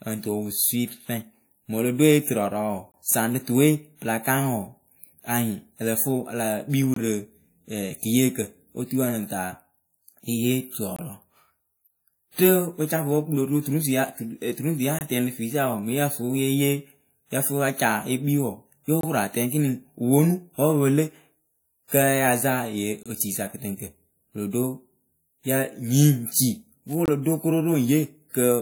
ǝ lɨŋ tɨ o pu susuirɨrɛ. Mo lo do eye yurɔɔrɔɔ wǝǝ saŋ rɨ tuwe pɨ la kaŋ wǝǝ anyɩŋ ǝ lǝ fɨ e le kpii wǝ rɨ keyeekǝ oturu ǝ lɨŋ ta ye turɔɔrɔɔ rɨ wɨcakukpǝ kpɨlo rɨ turuŋtu turuŋtu ya tɛŋ rɨ fiisa wǝǝ mɨŋ yǝ́ǝ fu wɨ ye yee yǝ fɨwǝ ya ca ye kpii wǝǝ yo koru atɛŋ ekini wɨ ponu wǝ́ wɨpɨlǝ ka ya za yɨ otruisa kɨtɨŋkǝ wɨ lo do yǝ́ǝ nyii ŋ ci kɨ wɨ lo do kororo ŋ yee kɨ